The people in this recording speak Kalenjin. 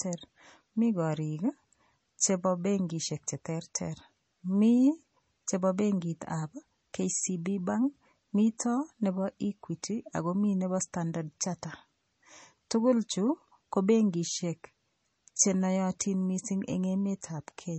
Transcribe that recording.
mi korik chebo benkishek cheterter mi chebo benkitab KCB bank mito nebo equity ako mii nebo standard chartered tugul Chu ko benkishek chenoyotin mising' eng' emetab